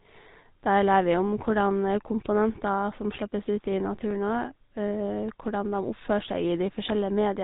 Der lærer vi om hvordan komponenter som slippes ut i naturen, åe hvordan dem oppfører seg i de forskjellige